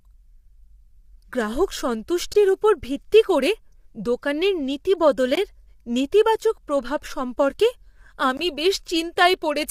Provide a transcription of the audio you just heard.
গ্রাহক সন্তুষ্টির উপর ভিত্তি করে দোকানের নীতি বদলের নেতিবাচক প্রভাব সম্পর্কে আমি বেশ চিন্তায় পড়েছি।